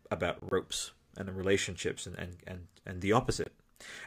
about ropes and relationships and, and, and, and the opposite.